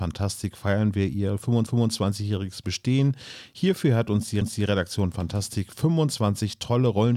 Fantastik feiern wir ihr 25-jähriges Bestehen. Hierfür hat uns die Redaktion Fantastik 25 tolle